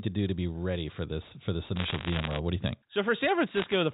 to do to be ready for this for this initial VMworld? What do you think? So for San Francisco, the